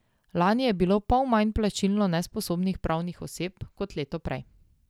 Lani je bilo pol manj plačilno nesposobnih pravnih oseb kot leto prej.